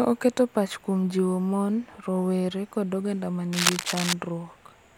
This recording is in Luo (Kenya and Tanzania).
oketo pach kuom jiwo mon, rowere, kod oganda ma nigi chandruok.